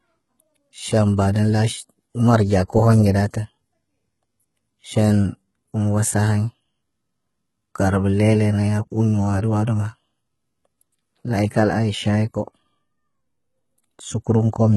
Ʃam bayden laʃ morɟaa kohoɲ ŋgidaata. Ʃaan mu wasa haɲ. Karbə lele na yaaku un muwaadu waadu mba. Laykal aayi ʃaay ko. Sukurum komiɲ